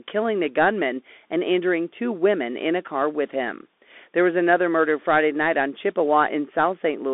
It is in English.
killing the gunman and injuring two women in a car with him. There was another murder Friday night on Chippewa in South St.